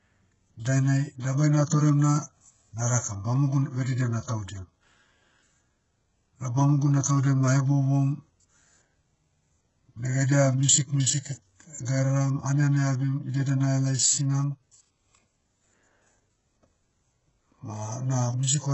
Dainai dabai natorem na, narakam bamogun veridia na tahudiam. Lau bamogu na tahudiam ahebouboum, negaidia music music k- gadaram, aneane abim idiada na helai sisinam, ma una music